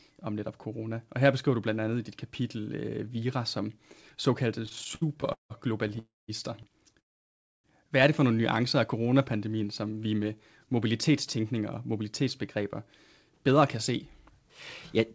om netop corona. Og her beskriver du blandt andet i dit kapitel øh, Vira som såkaldte superglobalister hvad er det for nogle nuancer af coronapandemien, som vi med mobilitetstænkning og mobilitetsbegreber bedre kan se, Ja,